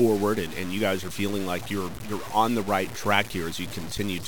forward, and, and you guys are feeling like you're you're on the right track here as you continue to